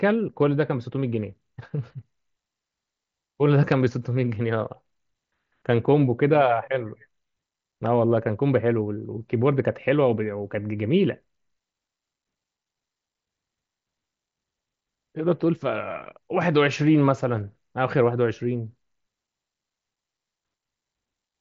كل ده كان ب 600 جنيه كل ده كان ب 600 جنيه اه كان كومبو كده حلو اه والله كان كومبو حلو وال- والكيبورد كانت حلوه وب- وكانت جميله تقدر تقول في 21 مثلا اخر 21